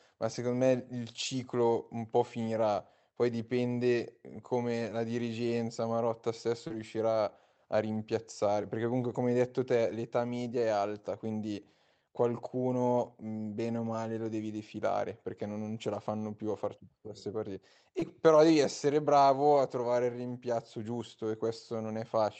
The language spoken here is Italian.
ma secondo me il ciclo un po' finirà. Poi dipende eh, come la dirigenza, Marotta stesso riuscirà a rimpiazzare, perché comunque come hai detto te l'età media è alta, quindi qualcuno mh, bene o male lo devi defilare, perché non, non ce la fanno più a fare tutte queste partite. E, però devi essere bravo a trovare il rimpiazzo giusto e questo non è facile,